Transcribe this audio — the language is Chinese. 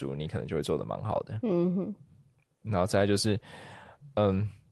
书，你可能就会做的蛮好的。嗯哼。然后再就是，嗯，